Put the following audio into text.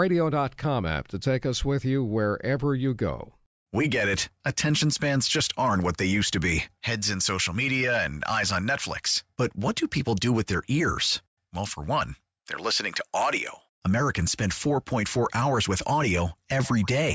radio.com app to take us with you wherever you go. We get it. Attention spans just aren't what they used to be heads in social media and eyes on Netflix. But what do people do with their ears? Well, for one, they're listening to audio. Americans spend 4.4 hours with audio every day.